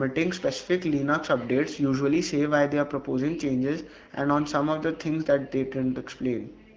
submitting specific Linux updates usually say why they're proposing changes and on some of the things they didn't explain